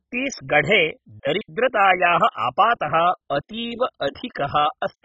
छत्तीसगढ़े दरिद्रतायाः आपातः अतीव अधिकः अस्ति।